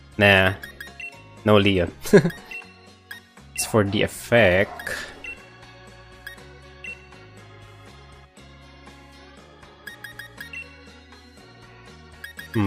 Nah. No Leah. it's for the effect. Mm,